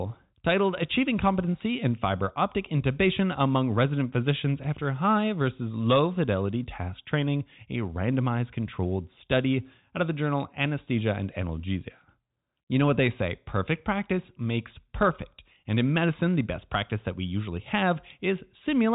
titled Achieving Competency in Fiber Optic Intubation Among Resident Physicians After High versus Low Fidelity Task Training, a randomized controlled study out of the journal Anesthesia and Analgesia. You know what they say perfect practice makes perfect. And in medicine, the best practice that we usually have is simulation